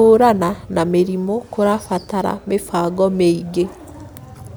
kũhũrana na mĩrimũ kũrabatara mĩbango mĩingĩ